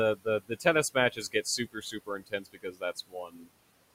the the tennis matches get super super intense because that's when